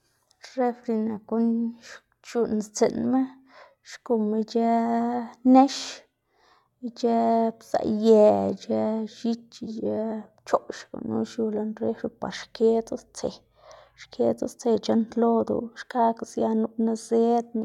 Refri nak guꞌn x- c̲h̲uꞌnnstsiꞌnma xguma ic̲h̲ë nex. ic̲h̲ë pzaꞌye ic̲h̲ë. x̱ich ic̲h̲ë pchoꞌx gunu xiu lën refri par xkedzu stse, xkedzu stse c̲h̲uꞌnntlodu xkakga sia nup nizëd nup,